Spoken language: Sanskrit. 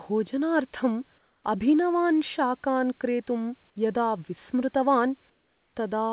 रात्रिभोजनार्थम् अभिनवान् शाकान् क्रेतुं यदा विस्मृतवान् तदा